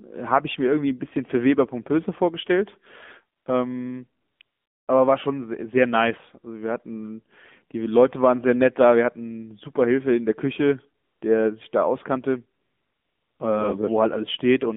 äh, habe ich mir irgendwie ein bisschen für Weber pompöser vorgestellt. Ähm, aber war schon sehr sehr nice. Also wir hatten, die Leute waren sehr nett da, wir hatten super Hilfe in der Küche, der sich da auskannte, äh, ja, wo halt alles steht